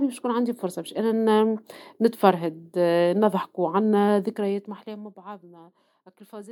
باش تكون عندي فرصة باش أنا نتفرهد ، نضحوا عنا ذكريات محلاهم مع بعضنا ، الفازات